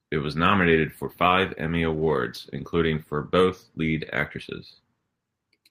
It was nominated for five Emmy Awards, including for both lead actresses.